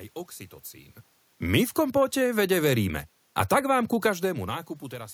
aj oxytocín. My v kompote vede veríme. A tak vám ku každému nákupu teraz